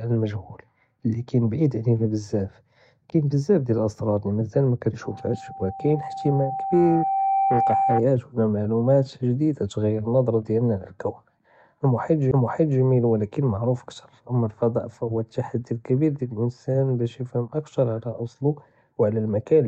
עלא אלמג'הול, אללי קאין בעיד עלינא בזאף, קאין בזאף דיאל אלאסראר אללי מאזאל מא كنשופהאוש ולקין ihtimal כביר נלקא חאיה ומעלומאת ג'דידה תגריר אלנזרה דיאלנא עלא אלקון, אלמוחית ג'מיל ולקין מערוף אכתר אמא אלפדאא פוהו אלתחדי אלכביר דיאל אלאנסאן בש יפהמ אכתר עלא אסלה ועלא אלמקן אללי